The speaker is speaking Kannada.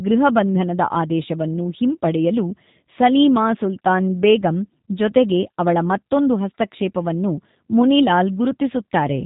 ಗೃಹ ಬಂಧನದ ಆದೇಶವನ್ನು ಹಿಂಪಡೆಯಲು ಸಲೀಮಾ ಸುಲ್ತಾನ್ ಬೇಗಂ ಜೊತೆಗೆ ಅವಳ ಮತ್ತೊಂದು ಹಸ್ತಕ್ಷೇಪವನ್ನು ಮುನಿ ಲಾಲ್ ಗುರುತಿಸುತ್ತಾರೆ.